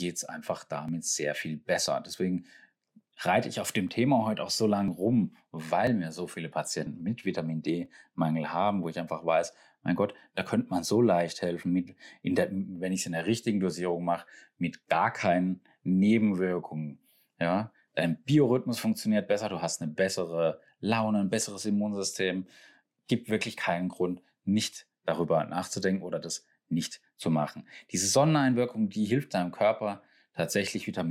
es einfach damit sehr viel besser. Deswegen reite ich auf dem Thema heute auch so lange rum, weil mir so viele Patienten mit Vitamin D-Mangel haben, wo ich einfach weiß, mein Gott, da könnte man so leicht helfen, mit in der, wenn ich es in der richtigen Dosierung mache, mit gar keinen Nebenwirkungen. Ja? Dein Biorhythmus funktioniert besser, du hast eine bessere Laune, ein besseres Immunsystem. Gibt wirklich keinen Grund, nicht darüber nachzudenken oder das nicht zu machen. Diese Sonneneinwirkung, die hilft deinem Körper, tatsächlich Vitamin